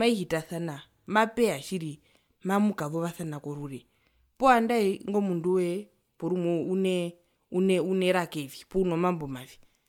maihitasana mapeya tjiri mamukazuvasana korure poo andae ingo munduwe porumwe unee unoe uneraka evi poo unomambo mavi